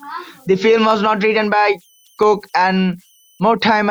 The film was not written by Cooke and Mortimer